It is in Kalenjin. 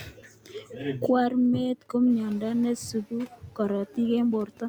Kwarimet ko mnyondo neisubi korotik eng borto